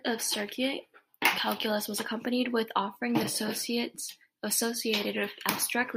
of cirquent calculus was accompanied with offering the associated "abstract